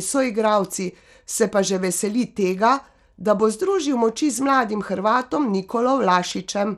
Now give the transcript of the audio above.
soigralci, se pa že veseli tega, da bo združil moči z mladim Hrvatom Nikolo Vlašićem.